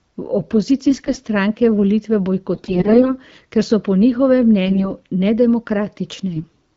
Opozicijske stranke volitve bojkotirajo, ker so po njihovem mnenju nedemokratične.